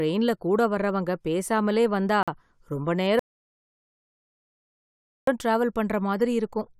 ட்ரெயின்ல கூட வர்றவங்க பேசாமலே வந்தா ரொம்ப நேரம் டிராவல் பண்ற மாதிரி இருக்கும்